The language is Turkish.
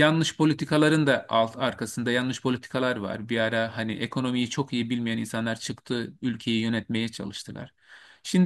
yanlış politikaların da alt arkasında yanlış politikalar var. Bir ara hani ekonomiyi çok iyi bilmeyen insanlar çıktı ülkeyi yönetmeye çalıştılar. Şimdi